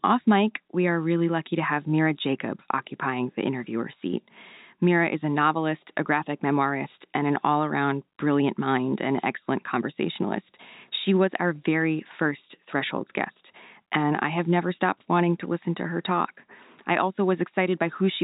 off mic, we are really lucky to have Mira Jacob occupying the interviewer seat. Mira is a novelist, a graphic memoirist, and an all around brilliant mind and excellent conversationalist. She was our very first Thresholds guest, and I have never stopped wanting to listen to her talk. I also was excited by who she